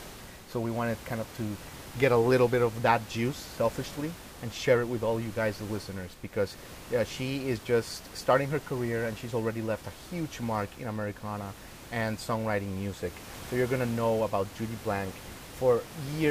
So we wanted kind of to get a little bit of that juice selfishly and share it with all you guys, the listeners, because uh, she is just starting her career and she's already left a huge mark in Americana and songwriting music. So you're going to know about Judy Blank for years